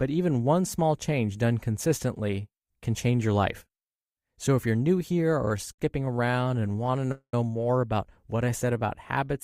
But even one small change done consistently can change your life. So if you're new here or skipping around and want to know more about what I said about habits